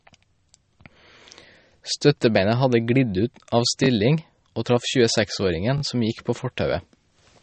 Støttebeinet hadde glidd ut av stilling, og traff 26-åringen som gikk på fortauet.